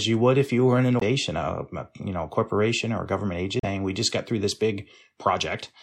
you would if you were in an organization, a, uh, you know, a corporation or a government agency saying, we just got through this big project.